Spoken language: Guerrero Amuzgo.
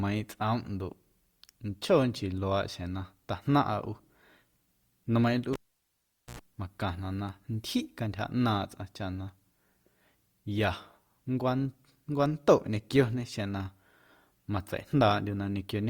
nmeiiⁿꞌ tsꞌomꞌ ndoꞌ meiⁿchjoo nchii luaaꞌ xjeⁿ na tajnaⁿꞌa ꞌu. Nmeiⁿꞌ nlꞌuu macaⁿnaꞌ na ntyjiꞌ cantyja ꞌnaaⁿꞌ tsꞌaⁿ chaꞌ na ya nncwa nncwandoꞌ ñequioñê xeⁿ na matseiꞌjndaaꞌndyuꞌ na ñequioñe